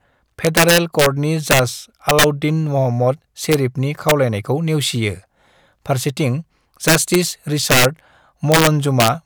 federal क'र्टनि जाज Alauddin Mohammed शेरिफनि खावलायनाइखौ नेवसियो, फारसेथिं जास्टिस रिचार्ड मलनजुमा